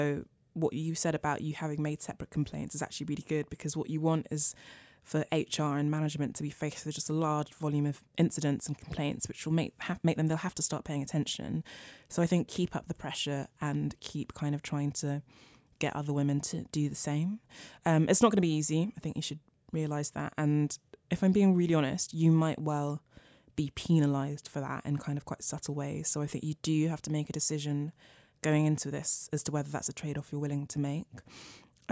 what you said about you having made separate complaints is actually really good because what you want is for HR and management to be faced with just a large volume of incidents and complaints, which will make have, make them they'll have to start paying attention. So I think keep up the pressure and keep kind of trying to get other women to do the same. Um, it's not going to be easy. I think you should realize that. And if I'm being really honest, you might well be penalized for that in kind of quite subtle ways. So I think you do have to make a decision going into this as to whether that's a trade off you're willing to make